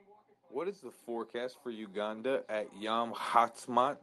what is the forecast for Uganda at Yom Ha'atzmaut